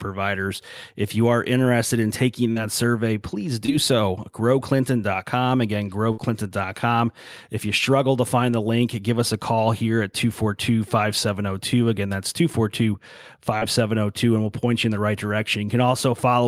providers. If you are interested in taking that survey, please do so. GrowClinton.com. Again, growclinton.com. If you struggle to find the link, give us a call here at 242 5702. Again, that's 242 5702, and we'll point you in the right direction. You can also follow